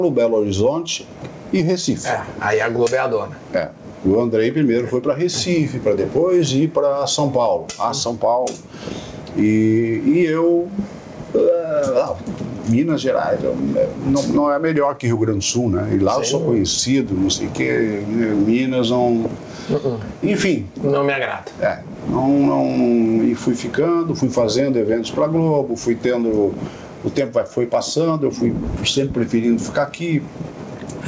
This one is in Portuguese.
Belo Horizonte e Recife. É, aí a Globo é a dona. É. O Andrei primeiro foi para Recife, para depois ir para São Paulo. Ah, São Paulo. E, e eu. Eh, ah, Minas Gerais eh, não, não, é melhor que Rio Grande do Sul, né? E lá Sim. eu sou conhecido, não sei o quê. Minas não. Uh -uh. Enfim. Não me agrada. É. Não, não, e fui ficando, fui fazendo eventos para Globo, fui tendo. O tempo foi passando, eu fui sempre preferindo ficar aqui,